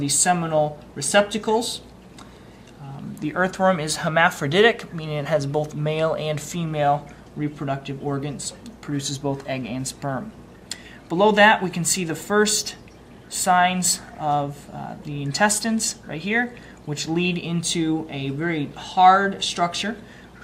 the seminal receptacles. Um, the earthworm is hermaphroditic, meaning it has both male and female reproductive organs, produces both egg and sperm. Below that, we can see the first signs of uh, the intestines right here, which lead into a very hard structure, which